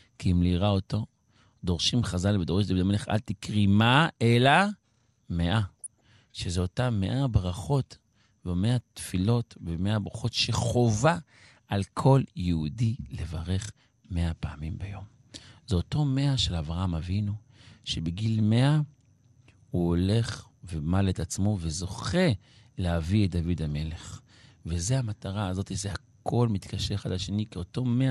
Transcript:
כי אם לירא אותו, דורשים חז"ל ודורש דוד המלך, אל תקרי מה, אלא מאה. שזה אותן מאה ברכות ומאה תפילות ומאה ברכות שחובה על כל יהודי לברך מאה פעמים ביום. זה אותו מאה של אברהם אבינו, שבגיל מאה הוא הולך ומל את עצמו וזוכה להביא את דוד המלך. וזה המטרה הזאת, זה הכל מתקשר אחד לשני, כי אותו מאה